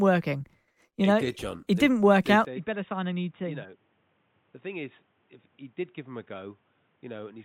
working. You know, did, John. It they, didn't work they, out. He better sign a new team. You know, the thing is, if he did give him a go, you know, and he's